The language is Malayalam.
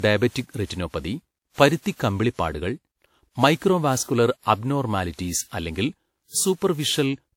ഡയബറ്റിക് റെറ്റിനോപ്പതി, പരുത്തി കമ്പിളി പാടുകൾ, മൈക്രോവാസ്കുലർ അബ്നോർമാലിറ്റീസ് അല്ലെങ്കിൽ സൂപർഫിഷൽ